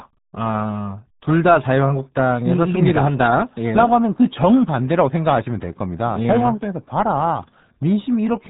아, 둘다 자유한국당에서 이, 승리를 한다. 예. 라고 하면 그 정반대라고 생각하시면 될 겁니다. 예. 자유한국당에서 봐라. 민심이 이렇게